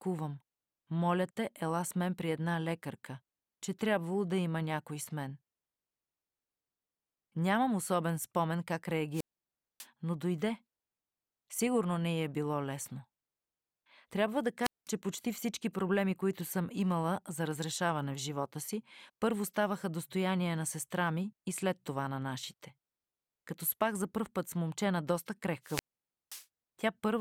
лекувам. Моля те, ела с мен при една лекарка, че трябвало да има някой с мен. Нямам особен спомен как реагира но дойде. Сигурно не й е било лесно. Трябва да кажа, че почти всички проблеми, които съм имала за разрешаване в живота си, първо ставаха достояние на сестра ми и след това на нашите. Като спах за пръв път с момче на доста крехка тя първа